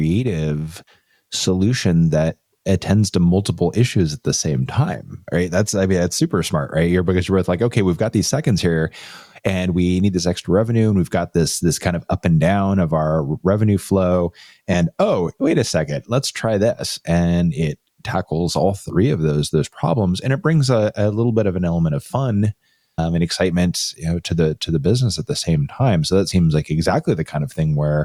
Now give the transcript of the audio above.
creative solution that attends to multiple issues at the same time, right? That's, I mean, that's super smart, right? You're because you're both like, okay, we've got these seconds here and we need this extra revenue and we've got this this kind of up and down of our revenue flow and oh wait a second let's try this and it tackles all three of those those problems and it brings a, a little bit of an element of fun um, and excitement you know to the to the business at the same time so that seems like exactly the kind of thing where